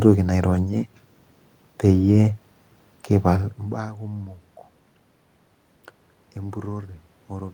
enatoki naironyi oeyie kipal mbaa kumok empurore